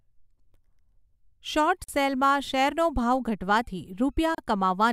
short સેલમાં શેરનો ભાવ ઘટવાથી રૂપિયા કમાવાની